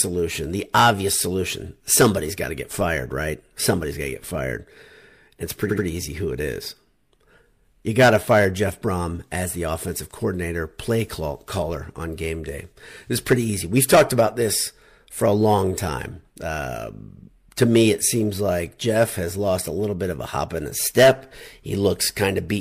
solution, the obvious solution. Somebody's got to get fired, right? Somebody's got to get fired. It's pretty easy who it is. You got to fire Jeff Brohm as the offensive coordinator, play caller on game day. It's pretty easy. We've talked about this for a long time. Uh, to me, it seems like Jeff has lost a little bit of a hop and a step. He looks kind of